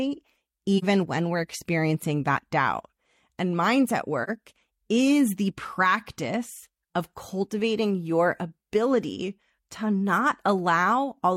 even when we're experiencing that doubt. And mindset work is the practice of cultivating your ability to not allow all